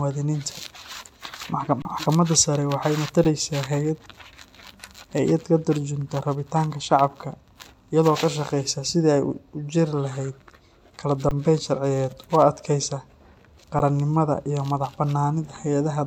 muwaadiniinta. Maxkamadda Sare waxay mataleysaa hay’ad ka tarjunta rabitaanka shacabka iyadoo ka shaqeysa sidii ay u jiri lahayd kala dambeyn sharciyeed oo adkeysa qaranimada iyo madax bannaanida hay’adaha